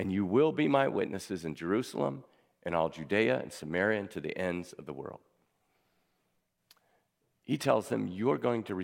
and you will be my witnesses in Jerusalem and all Judea and Samaria and to the ends of the world. He tells them, You're going to